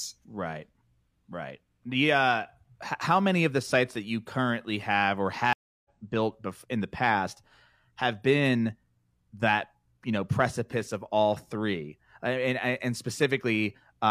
Right. Right. The uh, h- how many of the sites that you currently have or have built bef- in the past have been that you know precipice of all three, and and specifically